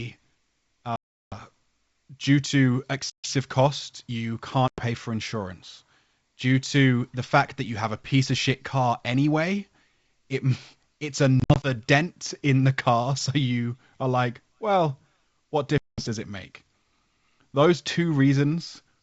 due to excessive cost, you can't pay for insurance. Due to the fact that you have a piece of shit car anyway, it it's another dent in the car, so you are like, well, what difference does it make? Those two reasons